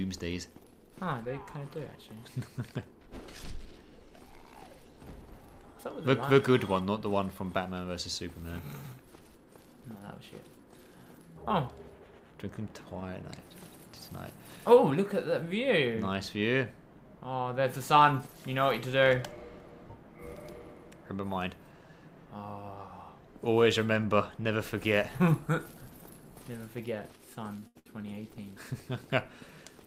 doomsdays. Ah, they kind of do actually. the, the, the, good one, not the one from Batman vs Superman. no, that was shit. Oh. Drinking twilight tonight. Oh, look at that view. Nice view. Oh, there's the sun. You know what to do. Remember mind. Oh. Always remember, never forget. never forget, sun 2018.